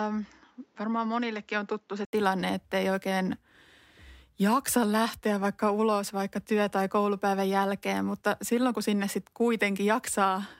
Ähm, varmaan monillekin on tuttu se tilanne, että ei oikein jaksa lähteä vaikka ulos vaikka työ- tai koulupäivän jälkeen, mutta silloin kun sinne sitten kuitenkin jaksaa